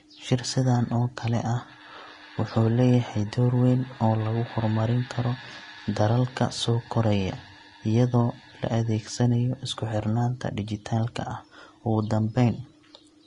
Shir sidan oo kale ah wuxuu leeyahay door weyn oo lagu horumarin karo dalalka soo koraya, iyadoo la adeegsanayo isku xirnaanta dijitaalka ah. Ugu dambayn,